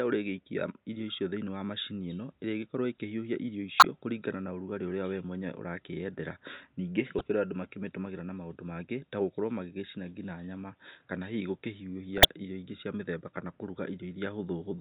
ũragĩikia irio icio thĩinĩ wa macini ĩno ĩrĩgĩkorwa ĩkĩhiũhia irio icio kũringana na ũrugarĩ ũrĩa we mwenyewe ũrakĩendera ,ningĩ gũkirĩ andũ makĩmĩtũmagĩra na maũndũ mangĩ ta gũkorwo gũcina nginya nyama ,kana hihi gũkĩhiũhia irio ingĩ cia mĩthemba kana kũhiũhia irio iria hũthũ hũthũ